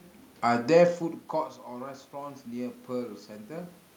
Are There Food Courts Or restaurants near Pearl Centre